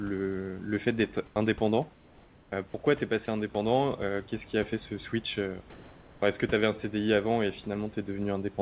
le fait d'être indépendant Pourquoi tu es passé indépendant Qu'est-ce qui a fait ce switch est-ce que tu avais un CDI avant et finalement tu es devenue